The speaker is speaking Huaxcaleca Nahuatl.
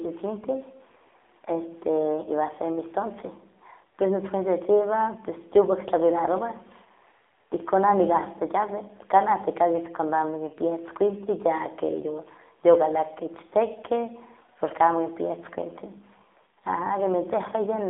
itzkuintzitzintih iwan se mistontzin. Pues notzkuintzitziwah, pues yuwak tlacuidarowah, ihkon amikah yawi, kanah tikakis kan amo kipiah itzkuintli ya keh yo yokalakeh ichtekeh porque amo kipiah itzkuintih, aha kemin tehwan yeh